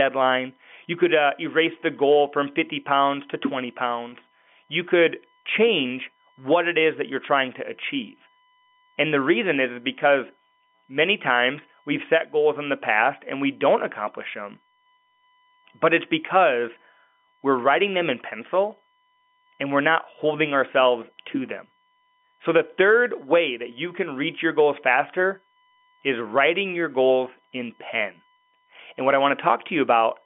deadline. You could uh, erase the goal from 50 pounds to 20 pounds. You could change what it is that you're trying to achieve. And the reason is because many times we've set goals in the past and we don't accomplish them. But it's because we're writing them in pencil and we're not holding ourselves to them. So, the third way that you can reach your goals faster is writing your goals in pen. And what I want to talk to you about